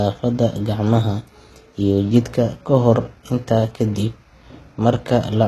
nadaafadda gacmaha iyo jidhka kahor iyo kadib marka la